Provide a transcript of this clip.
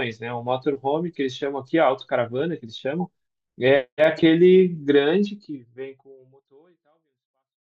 né? O motorhome, que eles chamam aqui, a autocaravana, que eles chamam, é, é aquele grande que vem com o motor e tal, vem um espaço